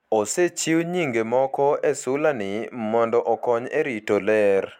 (Osechiw nyinge moko e sulani mondo okony e rito ler.)